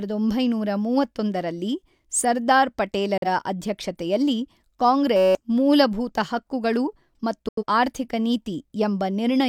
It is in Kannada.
ಒಂಬೈನೂರ ಮೂವತ್ತೊಂದರಲ್ಲಿ ಸರ್ದಾರ್ ಪಟೇಲರ ಅಧ್ಯಕ್ಷತೆಯಲ್ಲಿ ಕಾಂಗ್ರೆಸ್ 'ಮೂಲಭೂತ ಹಕ್ಕುಗಳು ಮತ್ತು ಆರ್ಥಿಕ ನೀತಿ' ಎಂಬ